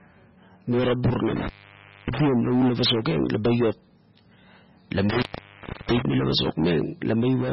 no ra burunam ubien laupasakieng bar iot, la mila pasokmeng la meiva